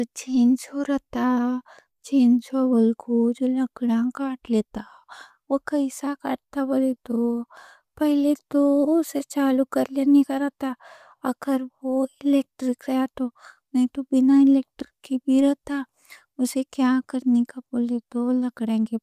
چین سو رہتا، چین سو بلکہ، وہ جو لکڑاں کٹ لیتا۔ وہ کیسا کٹّا بولے تو، پہلے تو اسے چالو کر لینے کا رہتا، اگر وہ الیکٹرک رہا تو۔ نہیں تو بِنا الیکٹرک کی بھی رہتا، اسے کیا کرنے کا بولے تو لکڑی کے